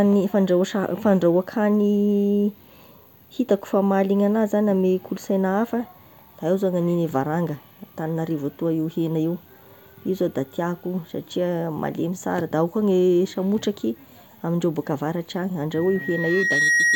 fandrahoas- fandrahoan-kany itako mahaliana agnahy zagny, amin'ny kolosaina hafa, da ao zao gnan'ny varanga Antananarivo atoy io hena io io zao da tiako satria malemy sara, de ao koa ny sahamotraky amin-dreo bôaka avaratra agny andrahoy io hena de nipotipotika